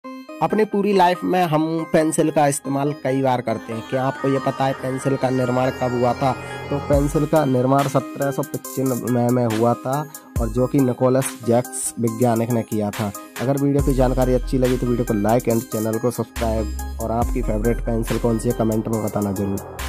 अपने पूरी लाइफ में हम पेंसिल का इस्तेमाल कई बार करते हैं क्या आपको ये पता है पेंसिल का निर्माण कब हुआ था तो पेंसिल का निर्माण सत्रह सौ पचानवे में हुआ था और जो कि निकोलस जैक्स वैज्ञानिक ने किया था अगर वीडियो की जानकारी अच्छी लगी तो वीडियो को लाइक एंड चैनल को सब्सक्राइब और आपकी फेवरेट पेंसिल कौन सी है कमेंट में बताना जरूर